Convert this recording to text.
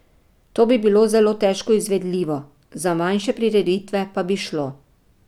To bi bilo zelo težko izvedljivo, za manjše prireditve pa bi šlo.